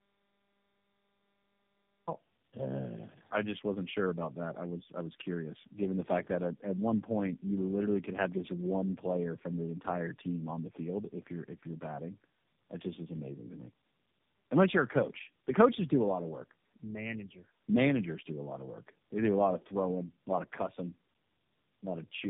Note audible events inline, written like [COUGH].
about? [SIGHS] [SIGHS] I just wasn't sure about that. I was I was curious, given the fact that at, at one point you literally could have just one player from the entire team on the field if you're if you're batting. That just is amazing to me. Unless you're a coach, the coaches do a lot of work. Manager. Managers do a lot of work. They do a lot of throwing, a lot of cussing, a lot of chewing.